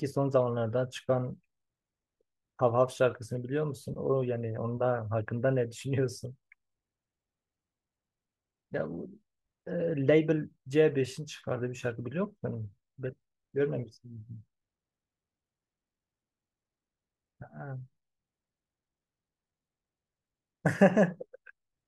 son zamanlarda çıkan Hav Hav şarkısını biliyor musun? O yani onda hakkında ne düşünüyorsun? Ya bu e, Label C5'in çıkardığı bir şarkı biliyor musun? Ben görmemişsin. Ha.